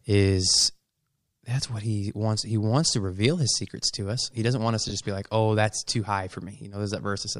is. That's what he wants. He wants to reveal his secrets to us. He doesn't want us to just be like, "Oh, that's too high for me." You know, there's that verse that says